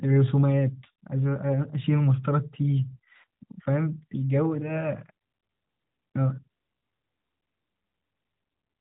الرسومات عايز أ- أشيل مسطرة تي فاهم الجو ده آه.